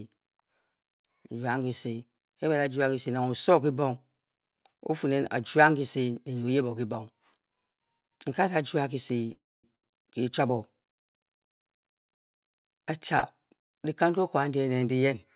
juang kise ke ba da jua kise nang oso kibing o-fuu nen ke wo a jua kise ne nyi o-yib o kubong nke a da jua kise kii chuap o a tca dikan kokoa andi ene ndi yen